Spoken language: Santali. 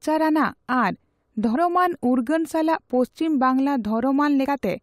ᱟᱱᱟᱜ ᱟᱨ ᱫᱷᱚᱨᱚᱢ ᱟᱱ ᱩᱨᱜᱟᱹᱱ ᱥᱟᱞᱟᱜ ᱯᱚᱪᱷᱤᱢ ᱵᱟᱝᱞᱟ ᱫᱷᱚᱨᱚᱢ ᱟᱱ ᱞᱮᱠᱟᱛᱮ